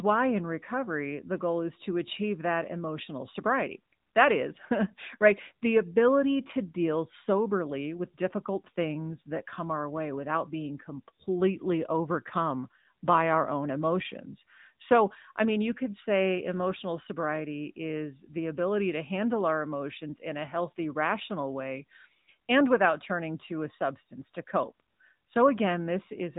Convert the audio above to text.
why in recovery, the goal is to achieve that emotional sobriety. That is, right? The ability to deal soberly with difficult things that come our way without being completely overcome by our own emotions. So, I mean, you could say emotional sobriety is the ability to handle our emotions in a healthy, rational way and without turning to a substance to cope. So, again, this is